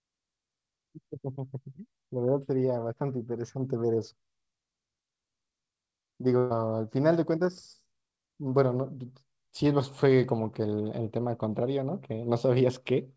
La verdad sería bastante interesante ver eso. Digo, al final de cuentas, bueno, no, sí nos fue como que el, el tema contrario, ¿no? Que no sabías qué.